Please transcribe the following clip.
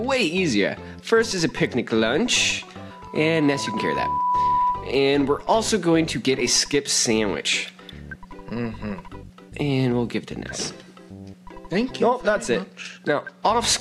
way easier. First is a picnic lunch, and Ness, you can carry that. And we're also going to get a skip sandwich. Mm-hmm. And we'll give it to Ness. Thank you. Nope, that's it. Now, off